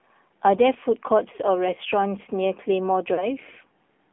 are there food courts or restaurants near Claymore Drive